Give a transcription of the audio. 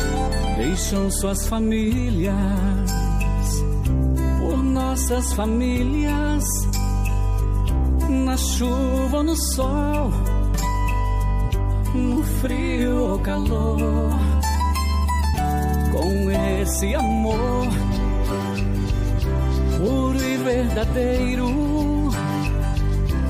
Deixam suas famílias por nossas famílias, na chuva ou no sol, no frio ou calor esse amor puro e verdadeiro